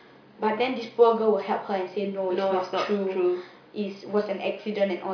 but then this poor girl will help her and say no it's not true it was an accident and all